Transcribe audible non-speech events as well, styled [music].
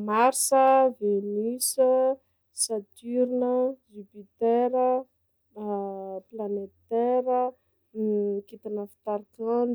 mars, venus, saturne, jupiter, [hesitation] planete terre, [hesitation] kintana fitarikandro,